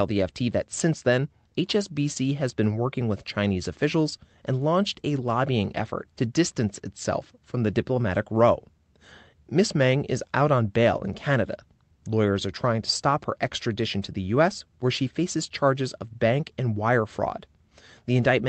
the FT that since then, HSBC has been working with Chinese officials and launched a lobbying effort to distance itself from the diplomatic row. Miss Meng is out on bail in Canada. Lawyers are trying to stop her extradition to the U.S., where she faces charges of bank and wire fraud. The indictment